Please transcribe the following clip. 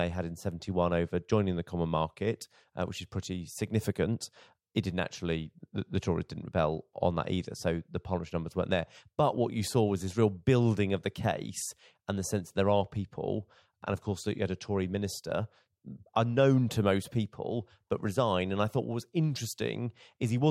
they had in 71 over joining the common market, uh, which is pretty significant. It didn't actually, the, the Tories didn't rebel on that either. So the parliamentary numbers weren't there. But what you saw was this real building of the case and the sense that there are people and of course, you had a Tory minister unknown to most people, but resign. And I thought what was interesting is he